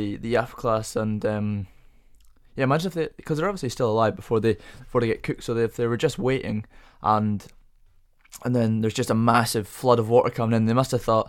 the the F class and um, yeah imagine if they because they're obviously still alive before they before they get cooked so they, if they were just waiting and and then there's just a massive flood of water coming in they must have thought